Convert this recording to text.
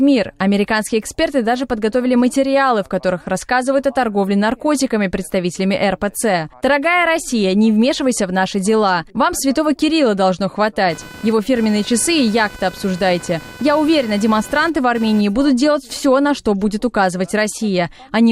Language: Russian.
мир. Американские эксперты даже подготовили материалы, в которых рассказывают о торговле наркотиками представителями РПЦ. Дорогая Россия, не вмешивайся в наши дела. Вам святого Кирилла должно хватать. Его фирменные часы и яхты обсуждайте. Я уверена, демонстранты в Армении будут делать все, на что будет указывать Россия. Они